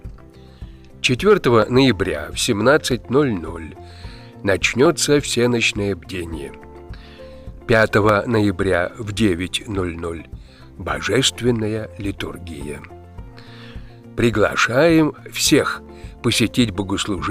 4 ноября в 17.00 начнется всеночное бдение. 5 ноября в 9.00 Божественная литургия. Приглашаем всех – посетить богослужение